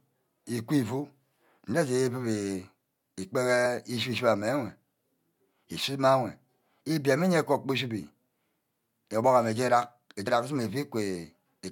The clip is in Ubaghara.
íku ufu nne ju fu îgkpehe îshibe ama ewe. îshíma enwe ibimene ke okpor íshibe obuck amah íshe rag nna iki